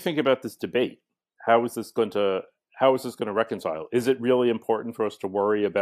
think about this debate? How is this going to how is this going to reconcile? Is it really important for us to worry about